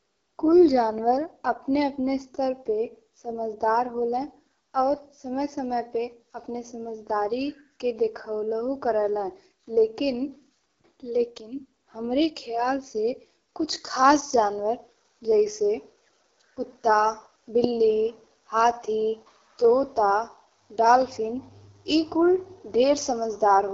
कुल जानवरन अपने-अपने स्तर पे समझदार होले और समय-समय पे अपने समझदारी के देखा लहुँ करेले। लेकिन-लेकिन हमरा खयाल से कुछ खास जनवर जइसे कुत्ता, बिल्ली, हाथी, तोता, डॉल्फिन ए कुल ढेर समझदार